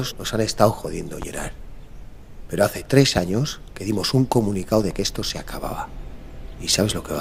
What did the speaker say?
nos han estado jodiendo, Gerard. Pero hace tres años que dimos un comunicado de que esto se acababa. ¿Y sabes lo que va